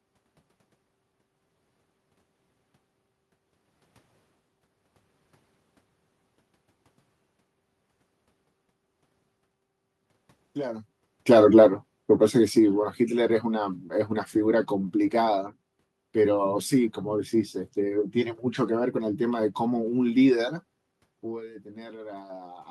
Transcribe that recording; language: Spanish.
Claro, claro, claro. Lo que pasa es que sí, bueno, Hitler es una, es una figura complicada, pero sí, como decís, este, tiene mucho que ver con el tema de cómo un líder puede tener a, a la